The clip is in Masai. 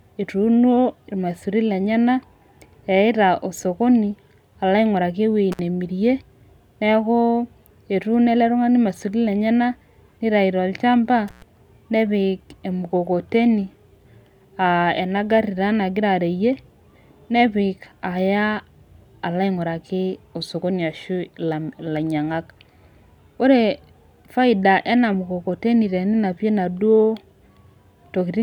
etuuno irmaisurin lenyena eyaita osokoni alo aing'uraki ewuei nemirie neeku etuuno ele tung'ani ilmaisurin lenyenak nitai tolchamba nepik emukokoteni uh ena garri taa nagira areyie nepik aya alo aing'uraki osokoni ashu ilainyiang'ak ore faida ena mkokoteni teninapie inaduo tokitin